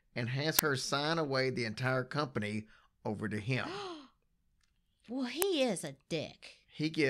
and has her sign away the entire company over to him. well, he is a dick. He